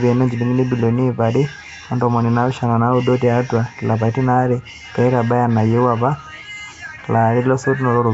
irropiani injilingini ibilioni iip aare oo ntomoni naapishan o naaudo tiatu ilapaitin aare peitabaya anayieu apa to laari lesotunoto